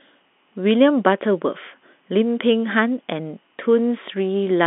William Butterworth Lim Peng Han and Tun Sri